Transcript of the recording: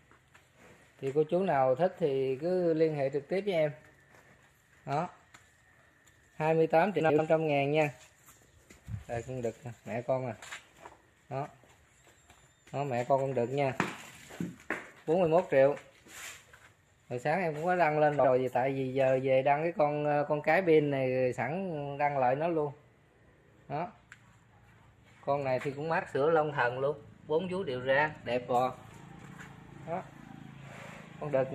thì cô chú nào thích thì cứ liên hệ trực tiếp với em đó 28 triệu 500 ngàn nha đây con đực mẹ con à đó đó mẹ con con đực nha 41 triệu Hồi sáng em cũng có đăng lên rồi vì tại vì giờ về đăng cái con ờ, con cái pin này sẵn đăng lại nó luôn. Đó. Con này thì cũng mát sữa lông thần luôn, bốn vú đều ra, đẹp bò. Đó. Con đực